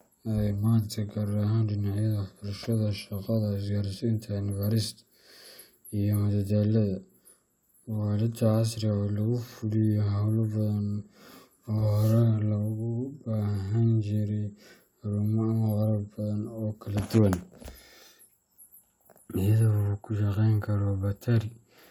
ah ee maanta, gaar ahaan dhinacyada waxbarashada, shaqada, isgaarsiinta, cilmi baarista, iyo madadaalada. Waa aalad casri ah oo lagu fuliyo hawlo badan oo hore loogu baahnaan jiray xarumo ama qalab badan oo kala duwan. Iyada oo uu ku shaqeyn karo batari,